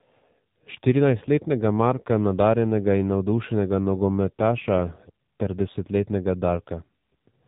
Štirinajstletnega Marka, nadarjenega in navdušenega nogometaša, ter desetletnega Darka.